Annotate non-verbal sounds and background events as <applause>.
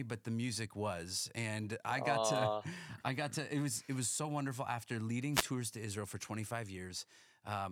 but the music was, and I got uh. to, <laughs> I got to. It was it was so wonderful after leading tours to Israel for 25 years, um,